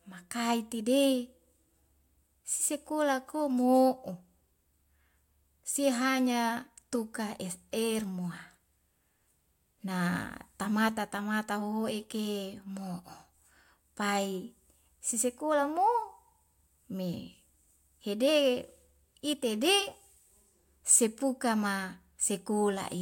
makai tidei sesekola ko mo'o sehanya tuka sr mua na tamata tamata hoho'eke mo'o pai sesekola mo me hede itede sepuka ma sekola i